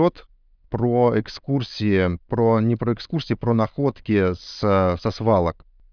про экскурсии, про не про экскурсии, про находки с, со свалок.